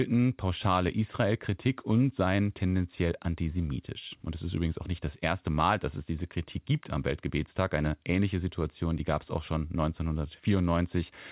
pauschale Israel-Kritik und seien tendenziell antisemitisch. Und es ist übrigens auch nicht das das erste Mal, dass es diese Kritik gibt am Weltgebetstag. Eine ähnliche Situation, die gab es auch schon 1994